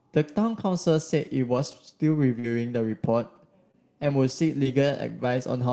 the town council said it was still reviewing the report and would seek legal advice on how